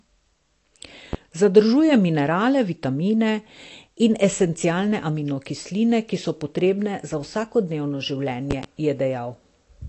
Združuje minerale, vitamine in esencialne aminokisline, ki so potrebne za vsakodnevno življenje, je dejal.